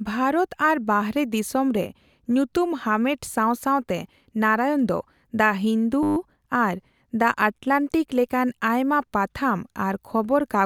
ᱵᱷᱟᱨᱚᱛ ᱟᱨ ᱵᱟᱦᱨᱮ ᱫᱤᱥᱟᱹᱢ ᱨᱮ ᱧᱩᱛᱩᱢ ᱦᱟᱢᱮᱴ ᱥᱟᱣ ᱥᱟᱣᱛᱮ ᱱᱟᱨᱟᱭᱚᱱ ᱫᱚ ''ᱫᱟ ᱦᱤᱱᱫᱩ'' ᱟᱨ '' ᱫᱟ ᱟᱴᱞᱟᱱᱴᱤᱠ'' ᱞᱮᱠᱟᱱ ᱟᱭᱢᱟ ᱯᱟᱛᱷᱟᱢ ᱟᱨ ᱠᱷᱚᱵᱚᱨ